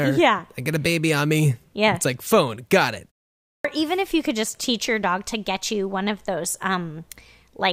Yeah. I got a baby on me. Yeah. It's like, phone, got it. it. even if you could just teach your dog to get you one of those, um, like